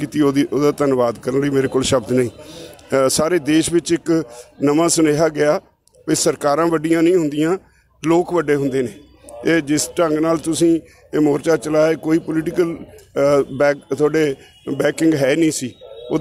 ਕੀਤੀ ਉਹਦੀ ਉਹਦਾ ਧੰਨਵਾਦ ਕਰਨ ਲਈ ਮੇਰੇ ਕੋਲ ਸ਼ਬਦ ਨਹੀਂ ਸਾਰੇ ਦੇਸ਼ ਵਿੱਚ ਇੱਕ ਨਵਾਂ ਸੁਨੇਹਾ ਗਿਆ ਕਿ ਸਰਕਾਰਾਂ ਵੱਡੀਆਂ ਨਹੀਂ ਹੁੰਦੀਆਂ ਲੋਕ ਵੱਡੇ ਹੁੰਦੇ ਨੇ ਇਹ ਜਿਸ ਢੰਗ ਨਾਲ ਤੁਸੀਂ ਇਹ ਮੋਰਚਾ ਚਲਾਇਆ ਕੋਈ ਪੋਲੀਟੀਕਲ ਬੈਕ ਤੁਹਾਡੇ ਬੈਕਿੰਗ ਹੈ ਨਹੀਂ ਸੀ ਉਹਦੇ